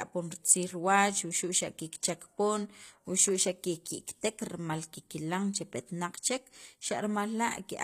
poon ritziil riwach wuxu' xa' kikchak poon wuxu' xa' ke ki'kitek rimal kikilan che petnaq chek xa' rimal la' ke'ak